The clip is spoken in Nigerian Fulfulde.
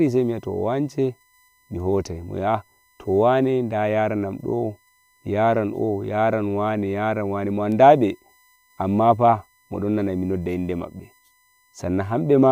to wane da wane da yaraidun oh yarai mo andabe amma fa mo noddibe sannan bo